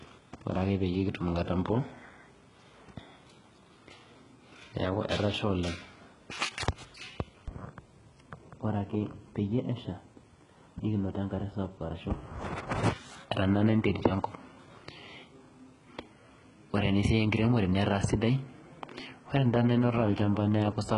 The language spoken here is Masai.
neaku etasha oleng ore ake pesha nikinoto enkare sapuk neaku etanana enterit enkop ore esiai enkiremore netaa sidai ,natekesua